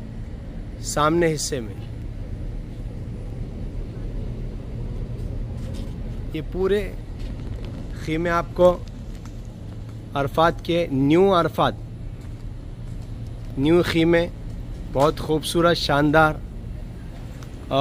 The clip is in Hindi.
सामने हिस्से में ये पूरे खीमे आपको अरफात के न्यू अरफात न्यू खीमे बहुत खूबसूरत शानदार